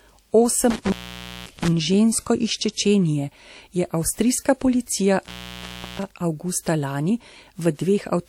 Osem in žensko iz Čečenije je avstrijska policija avgusta lani v dveh